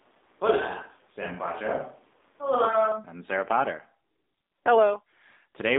Hola. Sam Quattro. Hello. And Sarah Potter. Hello. Today